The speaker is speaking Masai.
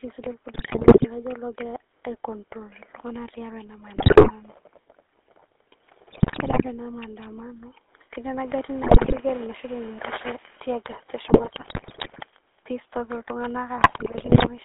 kajo ore sii duo kulo polisi ijio iloogira aicontrol kulo Tung'anak peimitoki aendamana tiatua ena maendamano. Yielo tiatua ena maandamano ejio ena garri keeta enoshi toki naji tear gas teshumata peistop iltung'anak neas Intokitin